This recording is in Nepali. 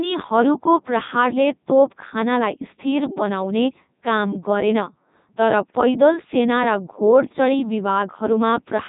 तिनीहरूको प्रहारले तोपखानालाई स्थिर बनाउने काम गरेन तर पैदल सेना र घोडचढी विभागहरूमा